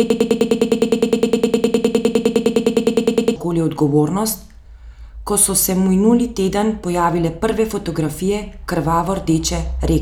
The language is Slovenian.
podjetju kakršnokoli odgovornost, ko so se minuli teden pojavile prve fotografije krvavo rdeče